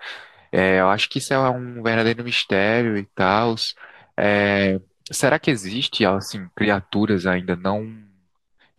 É, eu acho que isso é um verdadeiro mistério e tal. É, será que existe, assim, criaturas ainda não